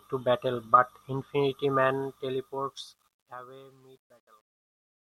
to battle, but Infinity-Man teleports away mid-battle.